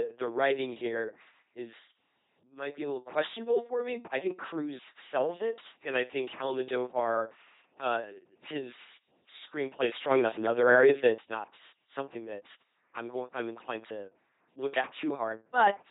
the writing here is might be a little questionable for me. I think Cruz sells it, and I think Almodovar, uh, his screenplay is strong enough in other areas that it's not something that I'm going. I'm inclined to look at too hard, but